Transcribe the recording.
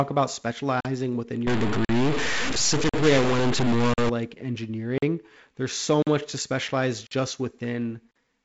about specializing within your degree. Specifically, I went into more like engineering. There's so much to specialize just within